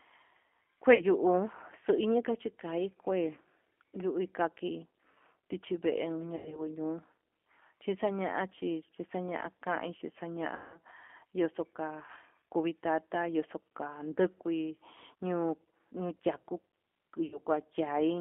kueyuun xuu iñi kachi kai kué yuui kaki ñachivee ñayenguo ñuu, chixaña chi chixaña kaí kaña yoxo ka'a kuvii tata yuxuu ka'a yakuii ñoo yako kua ñai